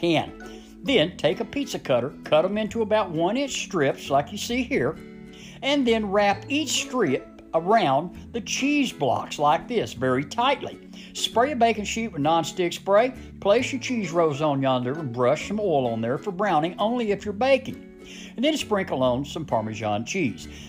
can. Then take a pizza cutter, cut them into about one inch strips like you see here, and then wrap each strip around the cheese blocks like this very tightly. Spray a baking sheet with nonstick spray, place your cheese rolls on yonder, and brush some oil on there for browning only if you're baking. And then sprinkle on some Parmesan cheese.